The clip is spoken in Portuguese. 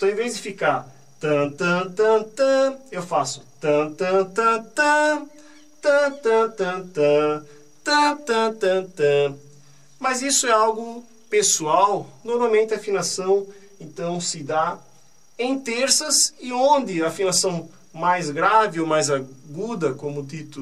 Então, em vez de ficar tan, tan, tan, tan, eu faço tan tan tan tan tan tan tan tan tan tan tan mas isso é algo pessoal normalmente a afinação então se dá em terças e onde a afinação mais grave ou mais aguda como dito